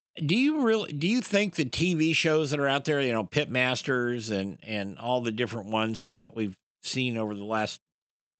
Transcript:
do you really do you think the TV shows that are out there, you know, Pit Masters and and all the different ones we've seen over the last